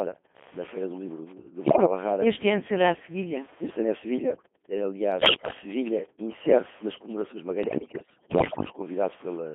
na Feira do Livro de Guadalajara. Este ano será a Sevilha. Este ano é Sevilha. Aliás, Sevilha insere-se nas comemorações magalhânicas. Nós fomos convidados